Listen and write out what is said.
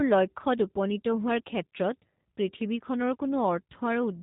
লক্ষ্যত উপনীত হোৱাৰ ক্ষেত্ৰত পৃথিৱীখনৰ কোনো অৰ্থ আৰু